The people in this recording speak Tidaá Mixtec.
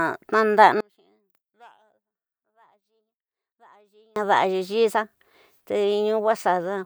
natnaidanun xiin da'a yiixa te ñu waxaxa,